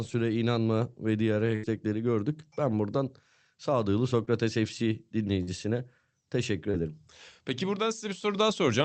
sansüre inanma ve diğer hashtagleri gördük. Ben buradan sağduyulu Sokrates FC dinleyicisine teşekkür ederim. Peki buradan size bir soru daha soracağım.